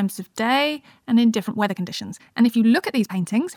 times of day and in different weather conditions. And if you look at these paintings, if